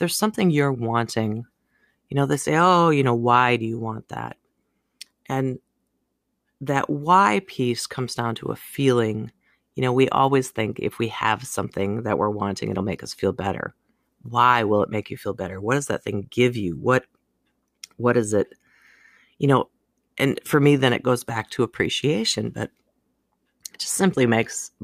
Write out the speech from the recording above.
there's something you're wanting, you know, they say, oh, you know, why do you want that? And that why piece comes down to a feeling. You know, we always think if we have something that we're wanting, it'll make us feel better. Why will it make you feel better? What does that thing give you? What what is it? You know, and for me then it goes back to appreciation, but it just simply makes